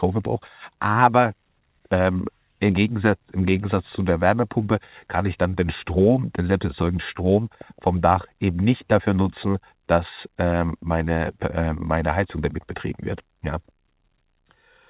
Stromverbrauch. Aber ähm, im, Gegensatz, im Gegensatz zu der Wärmepumpe kann ich dann den Strom, den selbst erzeugten Strom vom Dach eben nicht dafür nutzen, dass ähm, meine, äh, meine Heizung damit betrieben wird. Ja.